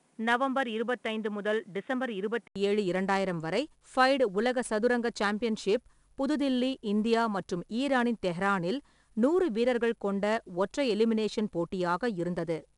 November இருபத்தைந்து முதல் December இருபத்தி ஏழு, இரண்டாயிரம் வரை, ஃபைட் உலக சதுரங்க சாம்பியன்ஷிப் புது தில்லி, இந்தியா மற்றும் ஈரானின் தெஹ்ரானில் நூறு வீரர்கள் கொண்ட ஒற்றை எலிமினேஷன் போட்டியாக இருந்தது.